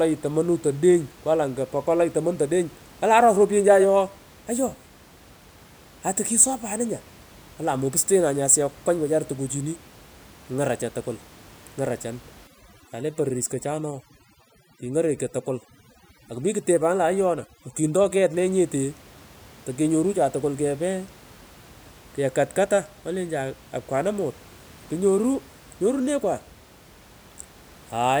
tomonut odeny kwal anga pokchay tomanut odeng olan ros ropuyenmi ooh ktanany haiyorol atu kisopumunya olan mpenetaa nye asiyexh kokai tukuchini ngarachun tukul ng’arachan chole porokis kochana ooh kingetekcho tukul akmi ktepanu la ayoo noa okwinti ket nee nyete tokenyorecho tukul akmi ktepanu la ayoo noa okwintoa ket nyotu reh nyorurukwa mmh haay